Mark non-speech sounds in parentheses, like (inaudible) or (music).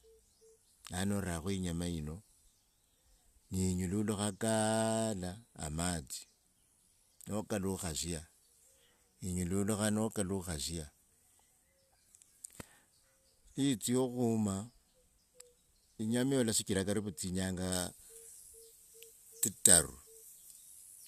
lano norakho inyama ino, yinyurulikha kala amatsi, (noise) nokalukhasia inyurulikha nokalukhasia niitsa khuma inyama ilia olasikira karibu tsinyangaa (noise) tsitaru